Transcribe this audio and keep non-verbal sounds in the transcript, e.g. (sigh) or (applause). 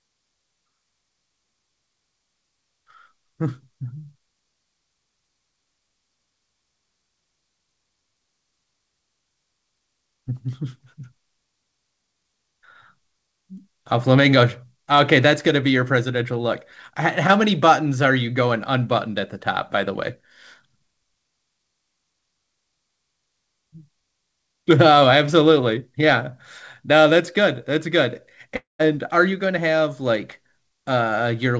(laughs) A flamingo. Okay, that's going to be your presidential look. H- How many buttons are you going unbuttoned at the top, by the way? (laughs) Oh, absolutely. Yeah. No, that's good. That's good. And are you going to have like uh your